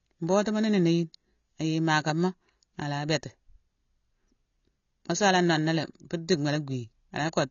Mbotuma, ninu néyine, ayeye maa kama, ala béti. Musala nonalé fu dickma la gwiy, ala kottu